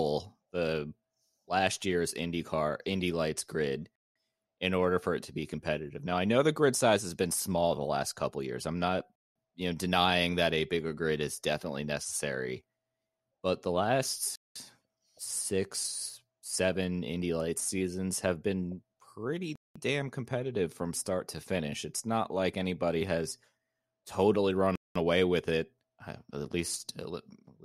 the last year's IndyCar Indy Lights grid in order for it to be competitive. Now I know the grid size has been small the last couple years. I'm not, you know, denying that a bigger grid is definitely necessary. But the last 6 7 Indy Lights seasons have been pretty damn competitive from start to finish. It's not like anybody has totally run away with it, uh, at least at